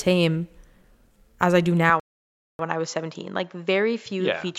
same as I do now when I was 17. Like very few yeah. features